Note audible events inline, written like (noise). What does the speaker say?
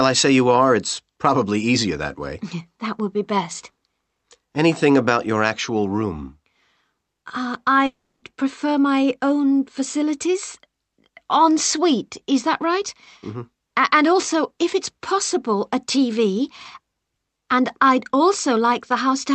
I say you are? It's probably easier that way. (laughs) that would be best. Anything about your actual room? Uh, I prefer my own facilities. Ensuite, is that right? Mm -hmm. And also, if it's possible, a TV. And I'd also like the house to